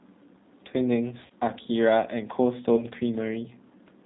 Twinings Akira and Cold Stone Creamery